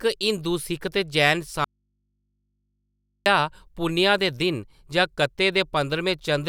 हिंदू, सिक्ख ते जैन जेह्‌‌ड़ा पुन्नेआ दे दिन जां कत्ते दे पंदरमें चंद्र